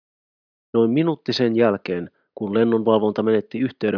Noin minuutti sen jälkeen, kun lennonvalvonta menetti yhteyden